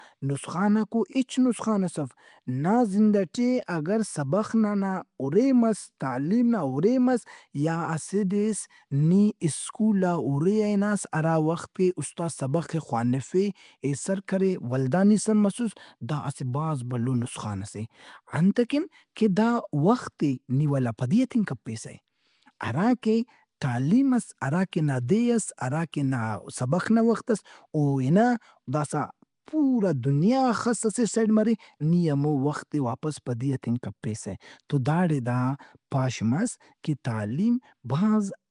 نسخاناک او ہچ نسخانس اف۔ نا زند ئٹے اگہ سبخ ننا اُرے مس تعلیم نا اُرے مس یا اسہ دیس نی سکول آ اُرے آ ہِناس ہرا وخت کہ استاد سبخ ئے خوانِفے ایسر کرے ولدا نی سرمسُّس دا اسہ بھاز بھلو نسخان ئس اے۔ انت ئکن کہ داوخت ئے نی ولدا پدی ہتنگ کپیسہ۔ ہرا کہ تعلیم اس، ہرا کہ نا دے اس، ہرا کہ نا سبخ نا وخت اس او ہِنا داسا پورا دنیا ہخس اسہ سیڈ مرے نی ہمو وخت ئے واپس پدی ہتنگ کپیسہ۔ تو داڑے دا پاش مس کہ تعلیم بھاز